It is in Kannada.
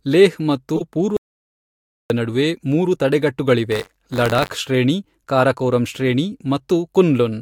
ಲೇಹ್ ಮತ್ತು ಪೂರ್ವ ನಡುವೆ, ಮೂರು ತಡೆಗಟ್ಟುಗಳಿವೆ ಲಡಾಖ್ ಶ್ರೇಣಿ, ಕಾರಾಕೋರಂ ಶ್ರೇಣಿ ಮತ್ತು ಕುನ್ಲುನ್.